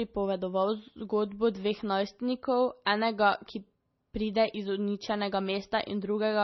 pripovedoval zgodbo dveh najstnikov, enega, ki pride iz uničenega mesta, in drugega,